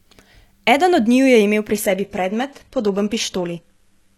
Eden od njiju je imel pri sebi predmet, podoben pištoli.